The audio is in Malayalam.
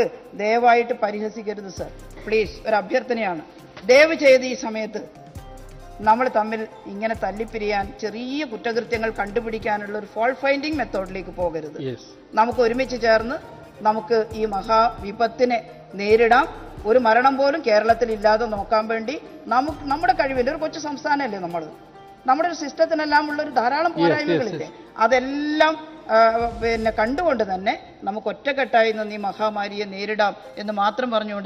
ദയവായിട്ട് പരിഹസിക്കരുത് സർ പ്ലീസ് ഒരു അഭ്യർത്ഥനയാണ് ദയവ് ചെയ്ത് ഈ സമയത്ത് നമ്മൾ തമ്മിൽ ഇങ്ങനെ തല്ലിപ്പിരിയാൻ ചെറിയ കുറ്റകൃത്യങ്ങൾ കണ്ടുപിടിക്കാനുള്ള ഒരു ഫോൾ ഫൈൻഡിങ് മെത്തേഡിലേക്ക് പോകരുത് നമുക്ക് ഒരുമിച്ച് ചേർന്ന് നമുക്ക് ഈ മഹാവിപത്തിനെ നേരിടാം ഒരു മരണം പോലും കേരളത്തിൽ ഇല്ലാതെ നോക്കാൻ വേണ്ടി നമുക്ക് നമ്മുടെ കഴിവില്ല ഒരു കൊച്ചു സംസ്ഥാനമല്ലേ നമ്മൾ നമ്മുടെ ഒരു സിസ്റ്റത്തിനെല്ലാം ഉള്ള ഒരു ധാരാളം പോരായ്മകളില്ലേ അതെല്ലാം പിന്നെ കണ്ടുകൊണ്ട് തന്നെ നമുക്ക് ഒറ്റക്കെട്ടായി നിന്ന് ഈ മഹാമാരിയെ നേരിടാം എന്ന് മാത്രം പറഞ്ഞുകൊണ്ട്